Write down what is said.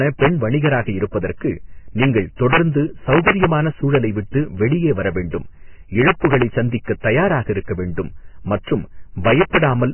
பெண் வணிகராக இருப்பதற்கு, நீங்கள் தொடர்ந்து சௌகரியமான சூழலை விட்டு வெளியே வர வேண்டும், இழப்புகளைச் சந்திக்கத் தயாராக இருக்க வேண்டும், மற்றும் பயப்படாமல்